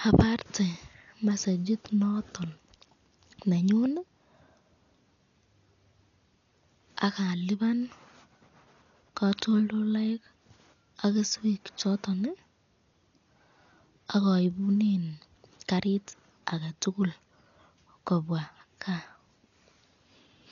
abarte mesegit noton nenyuun iih ak alibaan katolldoloik ak kesweek choton iih ak aibunen kariit agetugul kobwaa gaa.